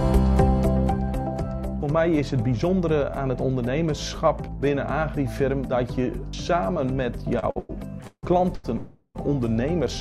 Voor mij is het bijzondere aan het ondernemerschap binnen Agrifirm dat je samen met jouw klanten, ondernemers,